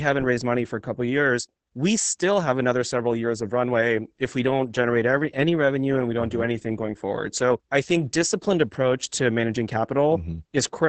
haven't raised money for a couple years, we still have another several years of runway if we don't generate every, any revenue and we don't do mm-hmm. anything going forward. So I think disciplined approach to managing capital mm-hmm. is